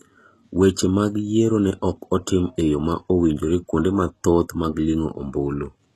Weche mag yiero ne ok otim e yo ma owinjore kuonde mathoth mag lingo ombulu.